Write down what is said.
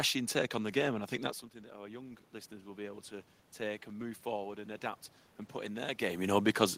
take on the game, and I think that's something that our young listeners will be able to take and move forward and adapt and put in their game. You know, because